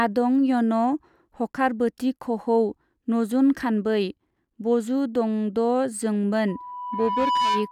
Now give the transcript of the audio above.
आदं यन' हखारबोतिखहौ नजुनखानबै बजुदंदजोंबोन- बबोरखायिखा।